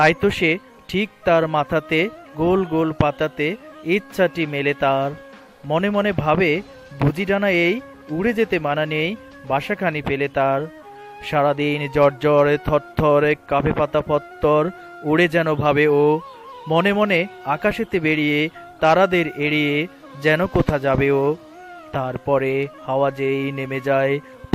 তাই তো সে ঠিক তার মাথাতে গোল গোল পাতাতে ইচ্ছাটি মেলে তার মনে মনে ভাবে ডানা এই উড়ে যেতে মানা নেই বাসাখানি পেলে তার সারাদিন জর্জরে থরথরে কাফে পাতা পত্তর উড়ে যেন ভাবে ও মনে মনে আকাশেতে বেরিয়ে তারাদের এড়িয়ে যেন কোথা যাবে ও তারপরে হাওয়া যেই নেমে যায়